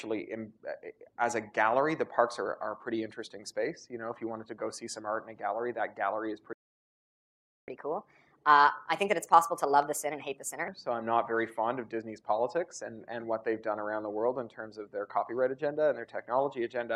actually, in, uh, as a gallery, the parks are, are a pretty interesting space. You know, if you wanted to go see some art in a gallery, that gallery is pretty cool. Uh, I think that it's possible to love the sin and hate the sinner, so I'm not very fond of Disney's politics and, and what they've done around the world in terms of their copyright agenda and their technology agenda.